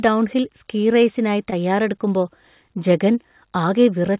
downhill ski റേസിനായി തയ്യാറെടുക്കുമ്പോ ജഗൻ ആകെ